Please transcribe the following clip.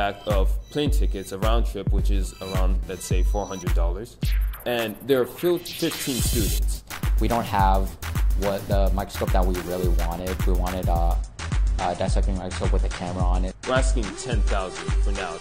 fact of plane tickets, a round trip, which is around, let's say, $400. And there are 15 students. We don't have what the microscope that we really wanted. We wanted a, a dissecting microscope with a camera on it. We're asking 10000 for now.